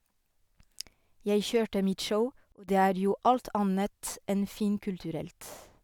- Jeg kjørte mitt show, og det er jo alt annet enn finkulturelt.